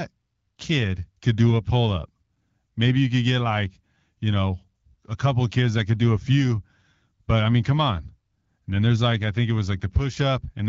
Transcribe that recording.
kid could do a pull up? Maybe you could get like, you know, a couple of kids that could do a few, but I mean, come on. And then there's like, I think it was like the push up, and